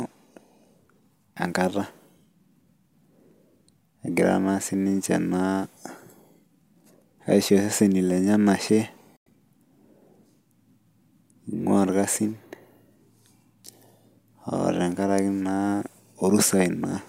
enkata egira naa sininche naa aisho iseseni lenye enashe ing'ua irkasin otenkaraki naa orusai naa.